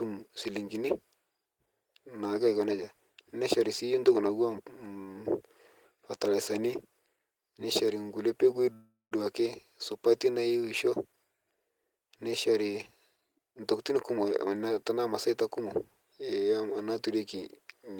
shilinkini, naake aiko nejia, nishori naake entoki naijo, fatalaisani, nishori mpeku supati naishoo. naaturieki